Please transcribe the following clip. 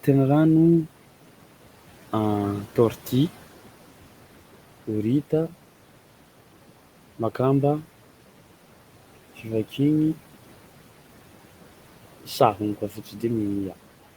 agnatiny rano taorty, horita, makamba, tsivakigny, sahogno koa fa tsy de mi ya